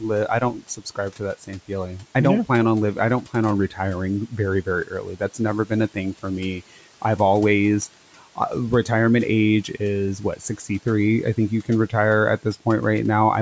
Li- I don't subscribe to that same feeling. I don't yeah. plan on live. I don't plan on retiring very, very early. That's never been a thing for me. I've always uh, retirement age is what 63 i think you can retire at this point right now i've